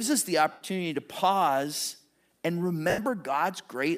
us the opportunity to pause and remember God's great